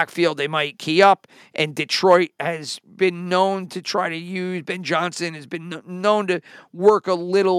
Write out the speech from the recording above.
backfield. They might key up, and Detroit has been known to try to use Ben Johnson has been known to work a little,